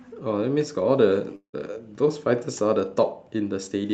oh that means got all the the those fighters are the top in the stadium